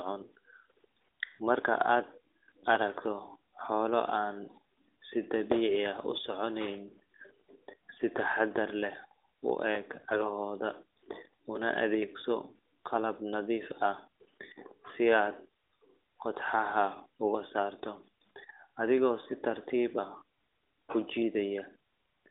socon. Marka aad aragto xoolo aan si dabiici ah u soconayn, si taxaddar leh u eeg cagahooda, una adeegso qalab nadiif ah si aad qodxaha uga saarto, adigoo si tartiib ah u jiidaya.